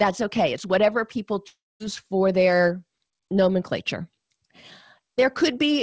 That's okay. It's whatever people choose for their nomenclature. There could be